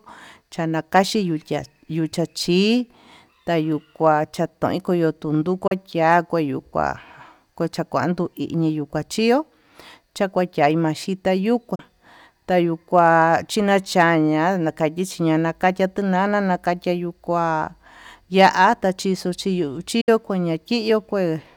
chanakaxhi yucha yucha chí tayukuan tuyun tañuu tunduchia chiá tayuu kuyuu kuá kucha kuando kachini yuu kanchió, chakuachaí maxhitá yukuá kua tayuu kua chinachaya tanikixhiya nakaya tunana nakaya yuu kua ya'á tachiyu kió ñakiyo kué